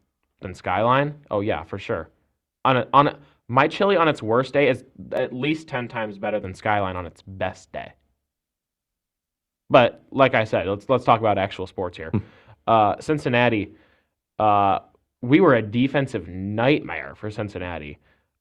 than Skyline. Oh yeah, for sure. On a on a my chili on its worst day is at least 10 times better than Skyline on its best day. But like I said, let's let's talk about actual sports here. Hmm. uh, Cincinnati, uh, we were a defensive nightmare for Cincinnati.